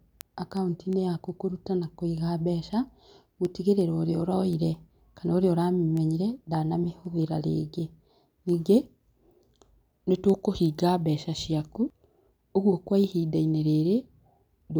akauntinĩ yaku kũruta na kũiga mbeca, gũtigĩrĩra ũrĩa ũroire kana ũria ũramĩmenyire ndanamĩhũthĩra. Ningĩ nĩtũkũhinga mbeca ciaku ũguo kwa ihindainĩ rĩrĩ